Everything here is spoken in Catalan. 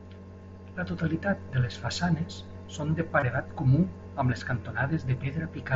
La totalitat de les façanes són de paredat comú amb les cantonades de pedra